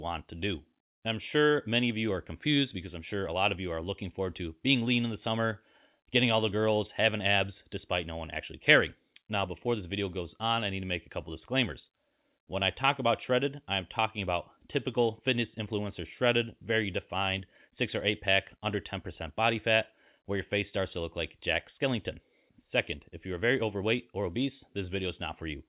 want to do. I'm sure many of you are confused because I'm sure a lot of you are looking forward to being lean in the summer, getting all the girls, having abs, despite no one actually caring. Now, before this video goes on, I need to make a couple disclaimers. When I talk about shredded, I'm talking about typical fitness influencer shredded, very defined, six or eight pack, under 10% body fat, where your face starts to look like Jack Skellington. Second, if you are very overweight or obese, this video is not for you.